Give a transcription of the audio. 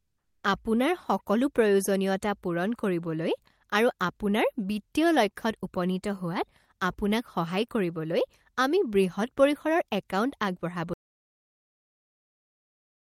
আপোনাৰ সকলো প্ৰয়োজনীয়তা পূৰণ কৰিবলৈ আৰু আপোনাৰ বিত্তীয় লক্ষ্যত উপনীত হোৱাত আপোনাক সহায় কৰিবলৈ আমি বৃহৎ পৰিসৰৰ একাউণ্ট আগবঢ়াবলৈ